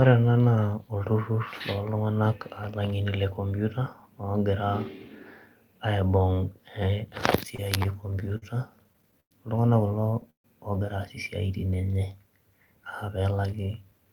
ore ena naa oltururur looltung'anak aa ilang'eni le komputa ogira aibung' ena siai e komputa. Iltung'anak kulo oogira aas esiai tene aa pelaki